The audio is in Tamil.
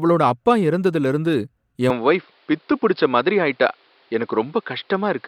அவளோட அப்பா இறந்ததுல இருந்து என் வொய்ஃப் பித்துப் பிடிச்ச மாதிரி ஆயிட்டா, எனக்கு ரொம்ப கஷ்டமா இருக்கு